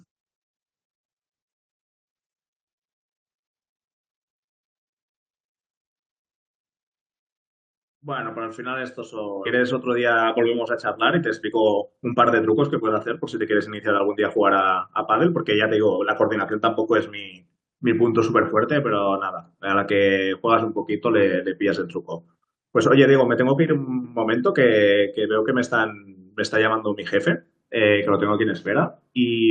Bueno, pero al final esto son, quieres, otro día volvemos a charlar y te explico un par de trucos que puedes hacer por si te quieres iniciar algún día a jugar a, a pádel, porque ya te digo, la coordinación tampoco es mi, mi punto súper fuerte, pero nada, a la que juegas un poquito le, le pillas el truco. Pues oye, Diego, me tengo que ir un momento que, que veo que me están, me está llamando mi jefe, eh, que lo tengo aquí en espera. Y,